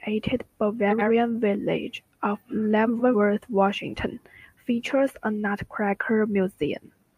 recreated "Bavarian village" of Leavenworth, Washington, features a nutcracker museum.